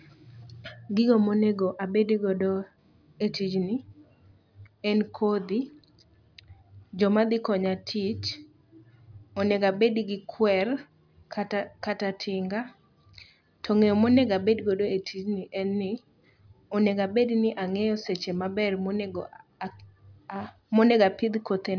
Gigo monego abedgodo e tijni en kodhi, jomadhikonya tich, onego abedgi kwer kata tinga to ng'eyo monego abedgo e tijni en ni onego abedni ang'eyo seche maber monego apidh